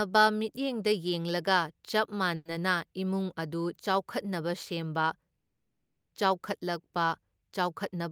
ꯃꯤꯠꯌꯦꯡꯗ ꯌꯦꯡꯂꯒ ꯆꯞ ꯃꯥꯟꯅꯅ ꯏꯃꯨꯡ ꯑꯗꯨ ꯆꯥꯎꯈꯠꯅꯕ ꯁꯦꯝꯕ, ꯆꯥꯎꯈꯠꯂꯛ, ꯆꯥꯎꯈꯠꯅꯕ